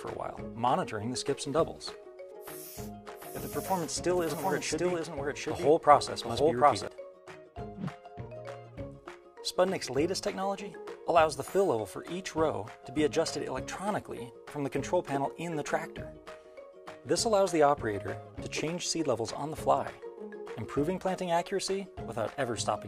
for a while, monitoring the skips and doubles. If the performance still isn't where it should be, the whole process must be repeated. Spudnik's latest technology allows the fill level for each row to be adjusted electronically from the control panel in the tractor. This allows the operator to change seed levels on the fly, improving planting accuracy without ever stopping